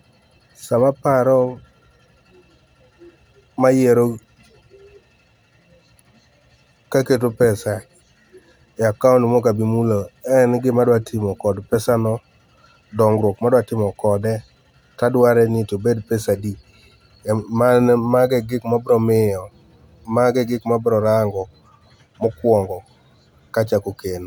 sama paro mayiero kaketo pesa e akaunt mok abi mulo e en gima dwa timo kod pesano ,dongruok madwa timo kode to adware ni obed pesadi. Mano mago egik mabro ng'iyo mago e gik mabro rango mokwongo kachako keno.